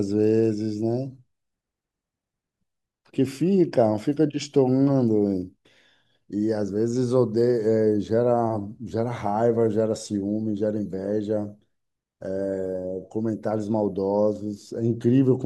vezes, né? Porque fica, fica destoando. hein? E às vezes odeia, gera, gera raiva, gera ciúme, gera inveja, eh, comentários maldosos. É incrível